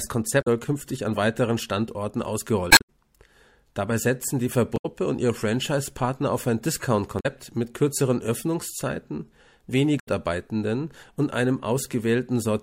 Konzept soll künftig an weiteren Standorten ausgerollt Dabei setzen die Verbundgruppe und ihre Franchise-Partner auf ein Discount-Konzept mit kürzeren Öffnungszeiten, weniger Mitarbeitenden und einem ausgewählten